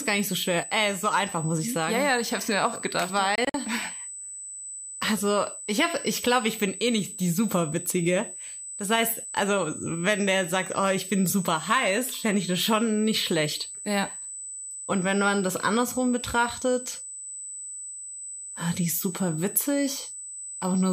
es gar nicht so schwer, äh, so einfach, muss ich sagen. Ja, ja, ich habe es mir auch gedacht. Weil, also, ich habe, ich glaube, ich bin eh nicht die super witzige. Das heißt, also, wenn der sagt, oh, ich bin super heiß, fände ich das schon nicht schlecht. Ja. Und wenn man das andersrum betrachtet, ah, die ist super witzig, aber nur